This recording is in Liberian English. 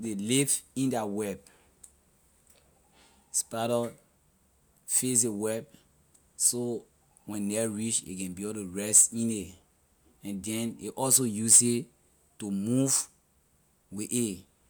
ley live in their web spider fix a web so when night reach a can be able to rest in it and then a also use a to move with a,